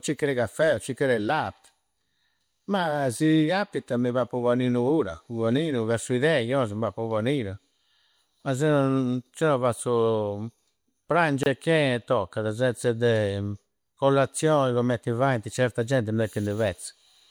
cicchera e caffè, ua cicchera e latti. Ma si cappita mi pappu u paninu pura. U paninu versu i deghi, chi nosu mi pappu u paninu. Ma si. Si no fazzu prangiu e chea e toccada. Senza de. Collazioi commenti fainti certa genti no è chi di fezzu.